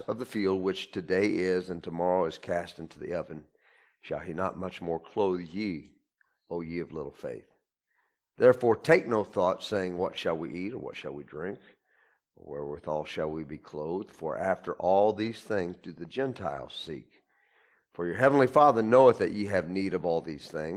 of the field, which today is and tomorrow is cast into the oven, shall he not much more clothe ye, O ye of little faith? Therefore, take no thought, saying, What shall we eat, or what shall we drink, or wherewithal shall we be clothed? For after all these things do the Gentiles seek. For your heavenly Father knoweth that ye have need of all these things.